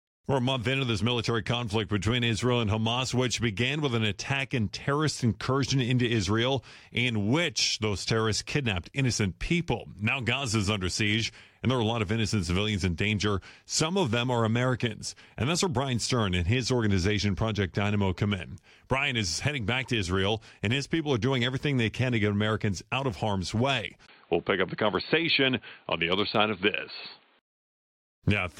We're a month into this military conflict between Israel and Hamas, which began with an attack and terrorist incursion into Israel, in which those terrorists kidnapped innocent people. Now Gaza is under siege, and there are a lot of innocent civilians in danger. Some of them are Americans. And that's where Bryan Stern and his organization, Project Dynamo, come in. Bryan is heading back to Israel, and his people are doing everything they can to get Americans out of harm's way. We'll pick up the conversation on the other side of this. Yeah,